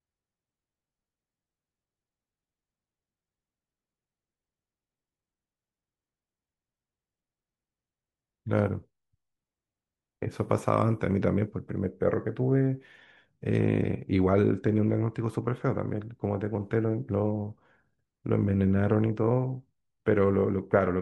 Claro. Eso pasaba antes a mí también, por el primer perro que tuve, eh, igual tenía un diagnóstico súper feo también, como te conté, lo, lo- lo envenenaron y todo, pero lo, lo- claro, lo